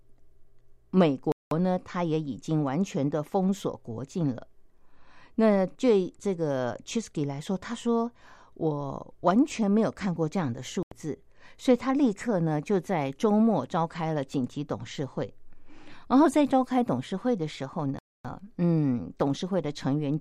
美国呢，它也已经完全的封锁国境了。那对这个 c h i s k y 来说，他说我完全没有看过这样的数字。所以他立刻呢就在周末召开了紧急董事会，然后在召开董事会的时候呢，嗯，董事会的成员